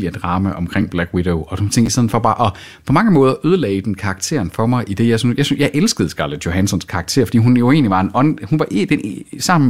familiedrama omkring Black Widow, og de ting sådan for bare, at på mange måder ødelagde den karakteren for mig i det, jeg synes, jeg, synes, jeg elskede Scarlett Johansons karakter, fordi hun jo egentlig var en, on, hun var den, sammen